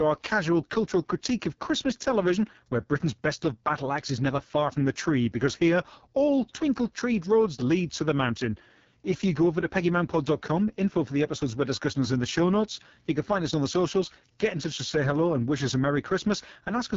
our casual cultural critique of Christmas television, where Britain's best loved battle axe is never far from the tree, because here, all twinkle treed roads lead to the mountain. If you go over to peggymanpod.com, info for the episodes we're discussing is in the show notes. You can find us on the socials, get in touch to say hello and wish us a Merry Christmas, and ask